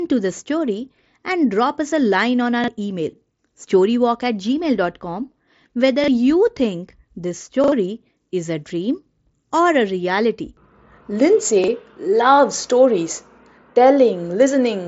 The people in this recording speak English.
to the story and drop us a line on our email, storywalk at gmail.com, whether you think this story is a dream or a reality. Lindsay loves stories telling, listening,